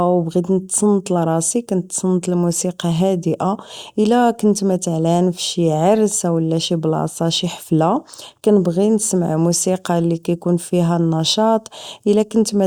و نبغيت نتسنت لراسي كنتسنت للموسيقى الهادئة الا كنت مثلا فشي عرس شي بلاصة شي حفلة كنبغي نسمع موسيقى لكيكون فيها النشاط و الا كنت